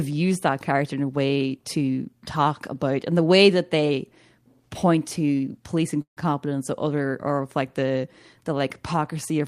have used that character in a way to talk about, and the way that they point to police incompetence or other or of like the the like hypocrisy of